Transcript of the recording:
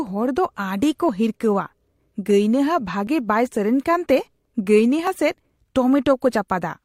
ᱦᱚᱲ ᱫᱚ ᱟᱹᱰᱤᱠᱚ ᱦᱤᱨᱠᱷᱟᱹᱣᱟ ᱾ ᱜᱟᱭᱱᱟᱦᱟ ᱵᱷᱟᱜᱮ ᱵᱟᱭ ᱥᱮᱨᱮᱧ ᱠᱟᱱᱛᱮ ᱜᱟᱭᱱᱟᱦᱟ ᱥᱮᱡ ᱴᱚᱢᱮᱴᱳ ᱠᱚ ᱪᱟᱯᱟᱫᱟ ᱾